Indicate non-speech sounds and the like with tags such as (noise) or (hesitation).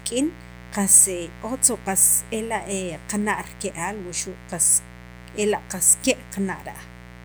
rik'in qas (hesitation) otz o qas (hesitation) ela' qana' rike'aal o xu' qas ela' qas ke' qana' ra'aj. (noise)